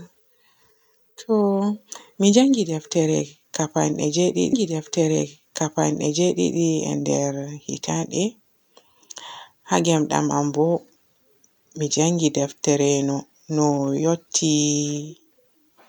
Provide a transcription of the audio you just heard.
To mi njanngi deftere kapade jedidi e nder hiitade. Haa gemdam am bo mi njanni deftere no no yotti